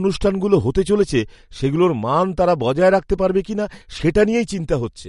অনুষ্ঠানগুলো হতে চলেছে সেগুলোর মান তারা বজায় রাখতে পারবে কিনা সেটা নিয়েই চিন্তা হচ্ছে।